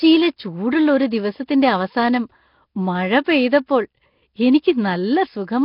ചൂടുള്ള ഒരു ദിവസത്തിന്‍റെ അവസാനം മഴ പെയ്തപ്പോൾ എനിക്ക് നല്ല സുഖമായി.